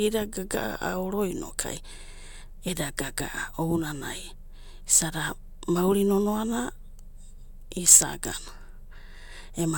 eda gaga'a aoro inokai, eda gaga'a ounanai isada mauri nonoanai isagana, ema